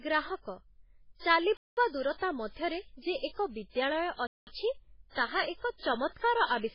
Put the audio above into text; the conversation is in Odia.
ଗ୍ରାହକ, ଚାଲିବା ଦୂରତା ମଧ୍ୟରେ ଯେ ଏକ ବିଦ୍ୟାଳୟ ଅଛି, ତାହା ଏକ ଚମତ୍କାର